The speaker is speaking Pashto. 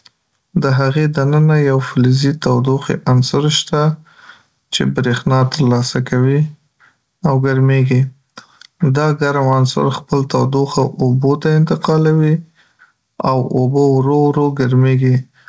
د هغې دننه یو فلزي تودوخې عنصر شته چې برېښنا ترلاسه کوي او ګرمېږي دا ګرم عنصر خپل تودوخه اوبو ته انتقالوي، او اوبه ورو ورو ګرمېږي